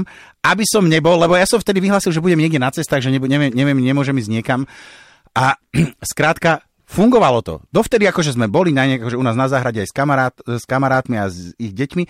aby som nebol, lebo ja som vtedy vyhlásil, že budem niekde na cestách, že nebu- neviem, neviem, nemôžem ísť niekam. A skrátka, fungovalo to. Dovtedy akože sme boli na nejak, akože u nás na záhrade aj s, kamarát, s kamarátmi a s ich deťmi